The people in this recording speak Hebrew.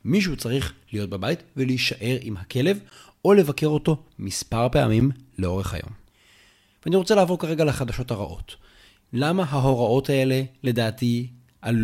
מישהו צריך להיות בבית ולהישאר עם הכלב, או לבקר אותו מספר פעמים לאורך היום. ואני רוצה לעבור כרגע לחדשות הרעות. למה ההוראות האלה, לדעתי, עלולות